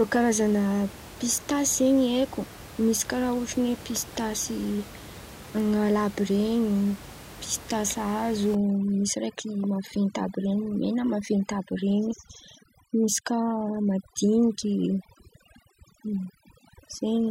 Karazan̈a pisitasy haiko zen̈y, misy karà ôtriny hoe: pisitasy an̈'ala àby ren̈y, pisitasy hazo, misy raiky maventy àby ren̈y mena maventy àby ren̈y, misy kà madiniky,